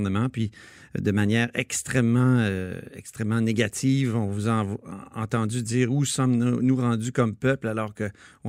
gouvernement, puis euh, de manière extrêmement, euh, extrêmement négative. On vous a entendu dire où sommes-nous rendus comme peuple alors qu'on